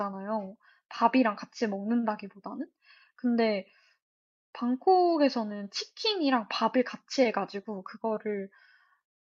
먹잖아요. 밥이랑 같이 먹는다기보다는. 근데 방콕에서는 치킨이랑 밥을 같이 해가지고 그거를